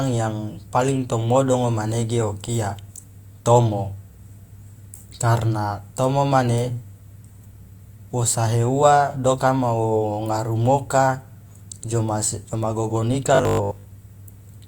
yang paling to modongo manege okia tomo karna tomo mane wo sahe uwa dokama o ngarumoka jomasi joma gogonika lo